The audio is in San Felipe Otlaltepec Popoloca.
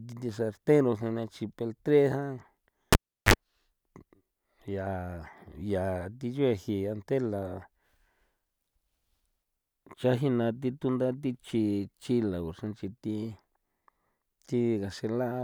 nchi sarte na jinchie chi peltre jan ya yaa thiye ji lantee la chajina thi tunda thi chi chi la uxranche thi thi chigasela